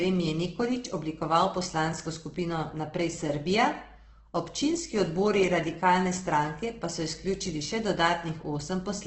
katerimi je Nikolić oblikoval poslansko skupino Naprej Srbija, občinski odbori radikalne stranke pa so izključili še dodatnih osem